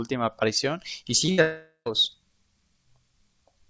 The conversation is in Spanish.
última aparición y sigue shows.